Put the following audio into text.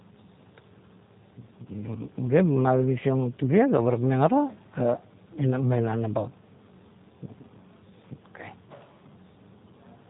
urie ba inapinis meng it ure ga parakmeng ara ino mela nabaut.